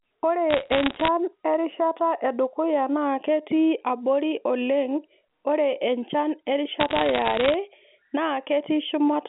Ore enchan erishata edukuya naa ketii abori oleng ore enchan erishata yare naa ketii shumata